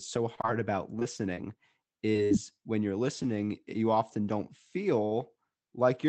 so hard about listening is when you're listening you often don't feel like